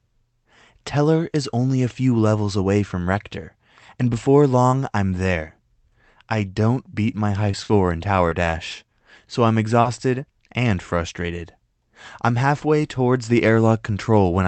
Teller is only a few levels away from Rector, and before long I'm there. I don't beat my high score in Tower Dash, so I'm exhausted and frustrated. I'm halfway towards the airlock control when